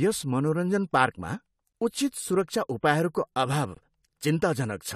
यस मनोरञ्जन पार्कमा उचित सुरक्षा उपायहरूको अभाव चिन्ताजनक छ।